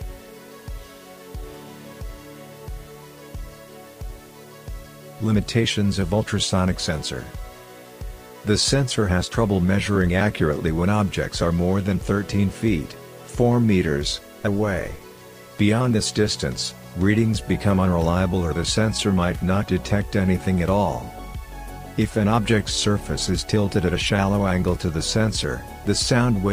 Limitations of ultrasonic sensor The sensor has trouble measuring accurately when objects are more than 13 feet 4 meters away. Beyond this distance, readings become unreliable or the sensor might not detect anything at all. If an object's surface is tilted at a shallow angle to the sensor, the sound